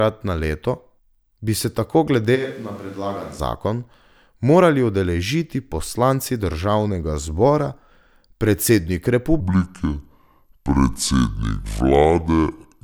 na leto, bi se tako glede na predlagan zakon, morali udeležiti poslanci državnega zbora, predsednik republike, predsednik vlade,